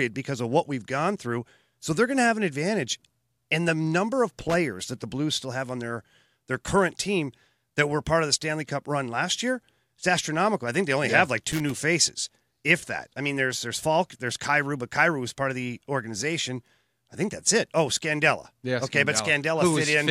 because of what we've gone through. So they're going to have an advantage. And the number of players that the Blues still have on their, their current team that were part of the Stanley Cup run last year, it's astronomical. I think they only yeah. have like two new faces if that. I mean, there's there's Faulk, there's Kyrou, but Kyrou was part of the organization. I think that's it. Oh, Scandella. Yeah. Okay, Scandella. but Scandella Who fit in.